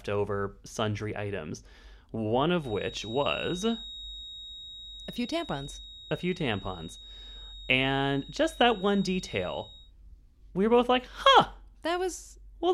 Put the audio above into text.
leftover sundry items one of which was a few tampons a few tampons and just that one detail we were both like huh that was well,